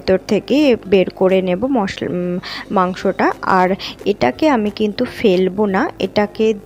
ভেতর থেকে বের করে নেব মশলা মাংসটা আর এটাকে আমি কিন্তু ফেলবো না এটাকে